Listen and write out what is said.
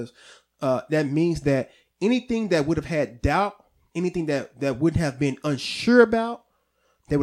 uh, that means that anything that would have had doubt, anything that, that would have been unsure about, they would